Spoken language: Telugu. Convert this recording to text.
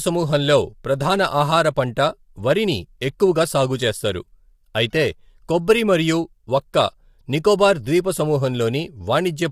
సమూహంలో ప్రధాన ఆహార పంట వరిని ఎక్కువగా సాగు చేస్తారు, అయితే కొబ్బరి మరియు వక్క నికోబార్ ద్వీప సమూహంలోని వాణిజ్య